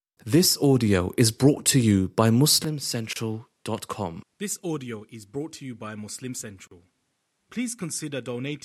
This audio is brought to you by MuslimCentral.com. This audio is brought to you by Muslim Central. Please consider donating